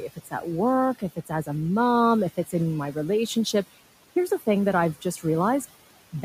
If it's at work, if it's as a mom, if it's in my relationship. Here's the thing that I've just realized